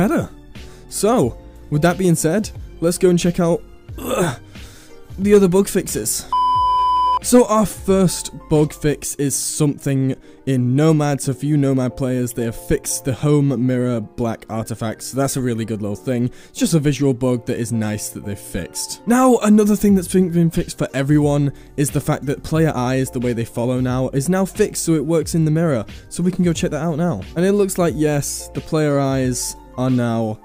better. So, with that being said, let's go and check out ugh, the other bug fixes. So our first bug fix is something in Nomad, so for you Nomad players, they have fixed the home mirror black artifact, so that's a really good little thing. It's just a visual bug that is nice that they've fixed. Now, another thing that's been, been fixed for everyone is the fact that player eyes, the way they follow now, is now fixed so it works in the mirror, so we can go check that out now. And it looks like, yes, the player eyes are now